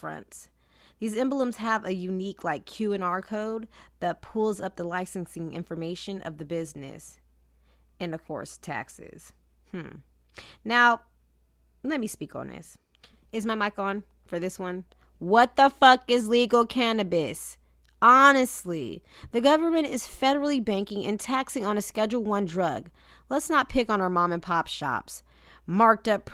fronts. These emblems have a unique like Q R code that pulls up the licensing information of the business and of course taxes. Hmm. Now, let me speak on this. Is my mic on for this one? What the fuck is legal cannabis? Honestly, the government is federally banking and taxing on a Schedule 1 drug. Let's not pick on our mom and pop shops. Marked up